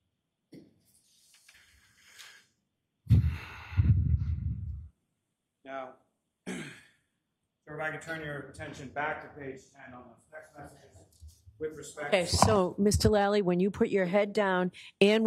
Now, so if I could turn your attention back to page 10 on the next message. With respect okay, so Mr. Lally, when you put your head down and